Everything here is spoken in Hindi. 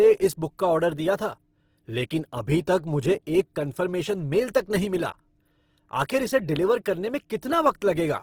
इस बुक का ऑर्डर दिया था, लेकिन अभी तक मुझे एक कन्फ़र्मेशन मेल तक नहीं मिला। आखिर इसे डिलीवर करने में कितना वक्त लगेगा?